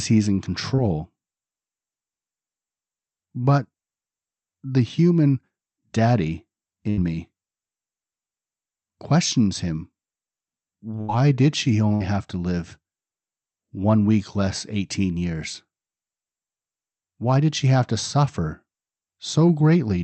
he's in control. But the human daddy in me questions him why did she only have to live one week less 18 years? Why did she have to suffer so greatly